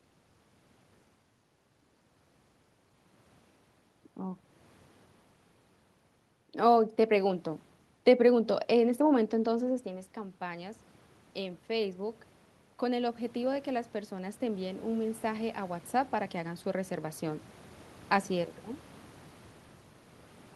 ok. Oh, te pregunto, te pregunto, en este momento entonces tienes campañas en Facebook con el objetivo de que las personas te envíen un mensaje a WhatsApp para que hagan su reservación. Así es, ¿no?